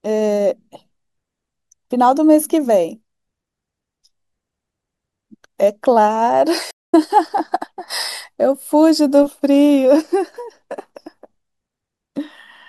É, final do mês que vem. É claro, eu fujo do frio.